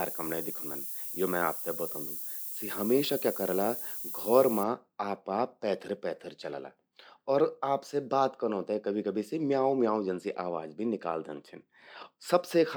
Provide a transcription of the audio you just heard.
कमण्यें दिखौंदन, यो मैं आपते बतौंदू। सि हमेशा क्या करला कि घौर में आपा पैथर पैथर चलला। अर आपसे बात कनौ ते कभि कभि सि म्याऊं म्याऊं जन आवाज भी निकालदन छिन। सबसे